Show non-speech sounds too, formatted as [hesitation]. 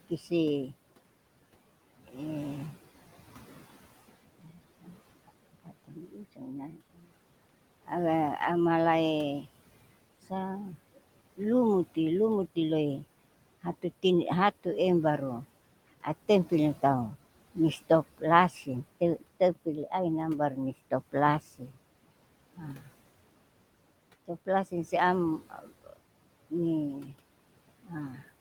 akikisi [hesitation] [unintelligible] amala'i sa lumuti lumuti loi hatuem baru atemtui natau nistop lasin, tepeliainam baru nistop lasin [hesitation] nistop lasin siam [hesitation] niah